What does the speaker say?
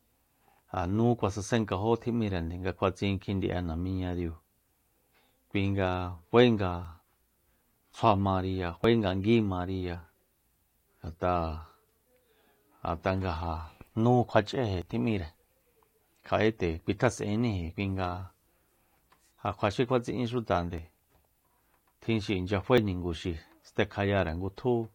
ja nú kuasasenkajó tjim'írende nga kjua tsin kjindi'e namíña diu kui nga faenga tsjuamariya fae nga nguímariya ngat'a- ngat'a nga ja nú kjua ch'eji tjim'íre kja'e nde kuitjas'enniji kui nga ja- ja kjua xi kjua tsi'in xutande tjin xi inchyafae niguxi stekjayare ngutjú